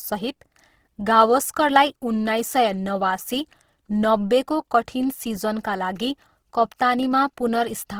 गावस्करलाई उन्नाइस सय नवासी, नब्बेको कठिन सिजनका लागि कप्तानीमा पुनर्स्थापित